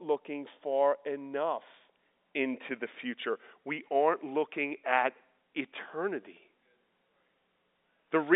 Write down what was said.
looking far enough into the future. We aren't looking at eternity. The